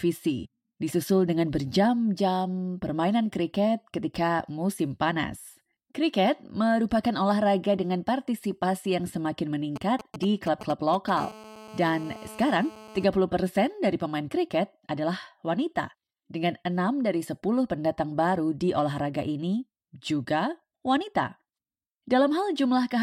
televisi, disusul dengan berjam-jam permainan kriket ketika musim panas. Kriket merupakan olahraga dengan partisipasi yang semakin meningkat di klub-klub lokal. Dan sekarang, 30% dari pemain kriket adalah wanita. Dengan enam dari sepuluh pendatang baru di olahraga ini juga wanita. Dalam hal jumlah